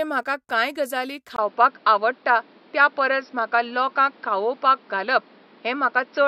म्हाका कांय गजाली खावपाक आवडटा त्या परस म्हाका लोकांक खावोवपाक घालप हें म्हाका चड